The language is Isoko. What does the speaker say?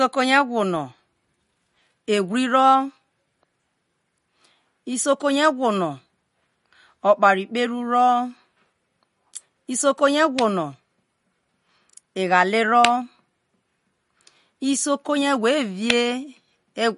isoko yo egwo ro no isoko yoegwo okparek pe ru ro, no isoko yo wo no noeghale equal isoko yo egwo erie